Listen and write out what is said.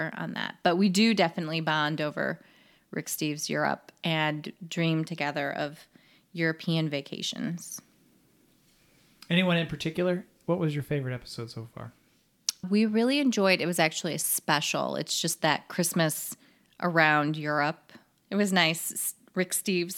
on that. But we do definitely bond over Rick Steves Europe and dream together of European vacations. Anyone in particular? What was your favorite episode so far? We really enjoyed it was actually a special. It's just that Christmas around Europe. It was nice. Rick Steves